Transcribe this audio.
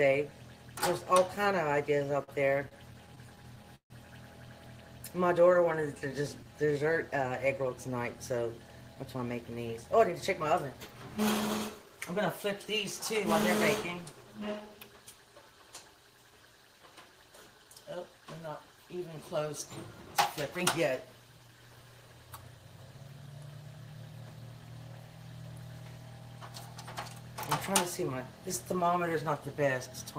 Wednesday. There's all kind of ideas out there. My daughter wanted to just dessert uh, egg roll tonight, so that's why I'm making these. Oh, I need to check my oven. I'm going to flip these too while they're baking. Oh, we're not even close to flipping yet. I'm trying to see my, this thermometer is not the best. It's hard